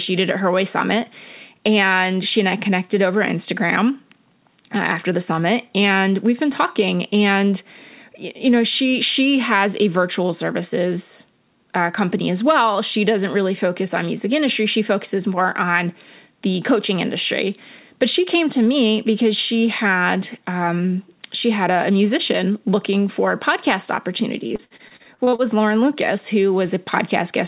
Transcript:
She Did It Her Way Summit, and she and I connected over Instagram uh, after the summit, and we've been talking. And you know, she she has a virtual services uh, company as well, she doesn't really focus on music industry. She focuses more on the coaching industry. But she came to me because she had um, she had a, a musician looking for podcast opportunities. Well, it was Lauren Lucas, who was a podcast guest